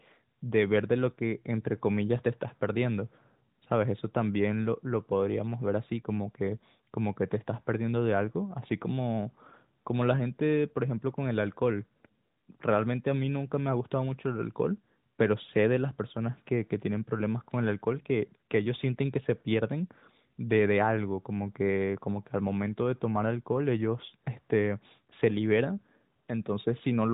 de ver de lo que, entre comillas, te estás perdiendo. ¿Sabes? Eso también lo, lo podríamos ver así, como que, como que te estás perdiendo de algo, así como, como la gente, por ejemplo, con el alcohol. Realmente a mí nunca me ha gustado mucho el alcohol, pero sé de las personas que, que tienen problemas con el alcohol que, que ellos sienten que se pierden de, de algo, como que, como que al momento de tomar alcohol ellos este, se liberan, entonces si no